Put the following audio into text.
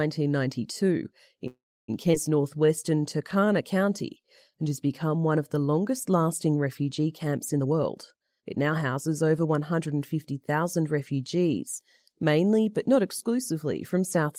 1992 in Kenya's northwestern Turkana County and has become one of the longest lasting refugee camps in the world. It now houses over 150,000 refugees, mainly but not exclusively from South